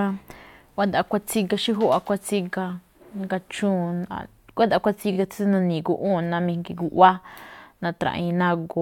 nguáda̱ꞌ a̱kuáan tsíga, xí júwa̱ꞌ a̱kuáan tsíga, gachúu̱n, nguáda̱ꞌ a̱kuáan tsíga tsí nune̱ guꞌwúu̱n ná guꞌwáá. Natraꞌiin ná